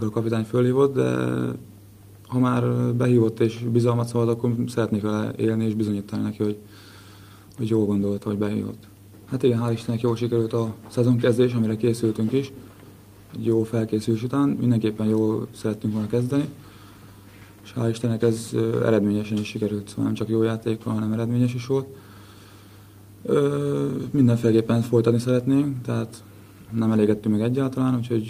mikor a kapitány fölhívott, de ha már behívott és bizalmat szabad, akkor szeretnék vele élni és bizonyítani neki, hogy, hogy jól gondolta, hogy behívott. Hát igen, hál' Istennek jól sikerült a szezon kezdés, amire készültünk is. Egy jó felkészülés után mindenképpen jól szerettünk volna kezdeni. És hál' Istennek ez eredményesen is sikerült, szóval nem csak jó játék, hanem eredményes is volt. Ö, mindenféleképpen folytatni szeretnénk, tehát nem elégettünk meg egyáltalán, úgyhogy